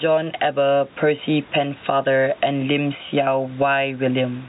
John Eber Percy Pennefather and Lim Siew Wai William